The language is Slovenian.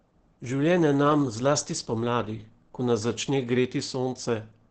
Življenje nam, zlasti spomladi, ko nas začne greti sonce,